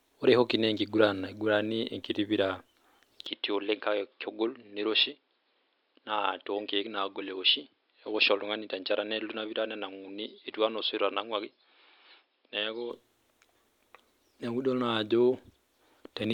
Ore hockey naa enkiguran naigurani enkiti pira kiti oleng kake kegol neiroshi naa toonkeek naagol eigurani. Ewosh oltungani nenanguji etiu anaa osoit otananguaki niaku idol naa ajo